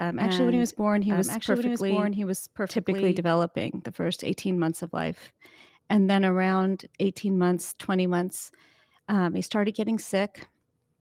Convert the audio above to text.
And um, actually, when he was born, he was perfectly, typically developing the first 18 months of life. And then around 18 months, 20 months, um, he started getting sick.